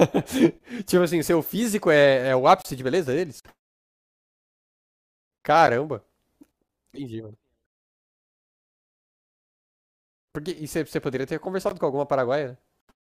tipo assim, seu físico é, é o ápice de beleza deles? Caramba. Entendi, mano. Porque e você você poderia ter conversado com alguma paraguaia, né?